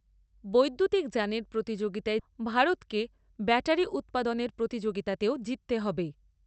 বৈদ্যুতিক যানের প্রতিযোগিতায় ভারতকে ব্যাটারি উৎপাদনের প্রতিযোগিতাতেও জিততে হবে।